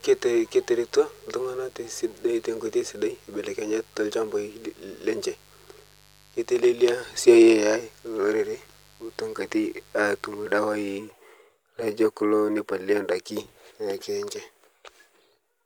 kete ketereto iltungana te nkoitoi sidai eibenyat ilshambaii lenche, iteleliaa siaai oreren kitu kiti naijo kulo neipslilia ndaikin enche.